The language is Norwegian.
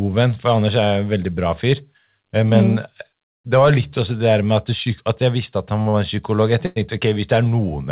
god venn, for Anders er en veldig bra fyr. Men mm. det var litt også det der med at, syk, at, jeg visste at han var en psykolog. Jeg tenkte ok, hvis det er noen